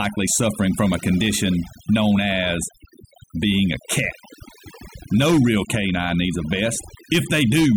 likely suffering from a condition known as being a cat. No real canine needs a vest. If they do,